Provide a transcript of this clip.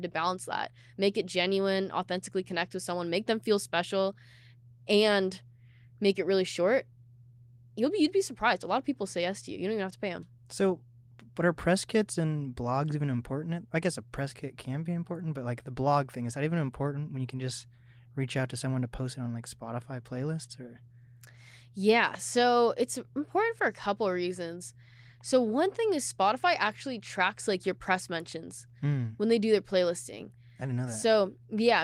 to balance that. Make it genuine, authentically connect with someone, make them feel special, and make it really short. You'll be you'd be surprised. A lot of people say yes to you. You don't even have to pay them. So, but are press kits and blogs even important? I guess a press kit can be important, but like the blog thing is that even important when you can just reach out to someone to post it on like Spotify playlists or? Yeah, so it's important for a couple of reasons. So one thing is Spotify actually tracks like your press mentions mm. when they do their playlisting. I didn't know that. So yeah,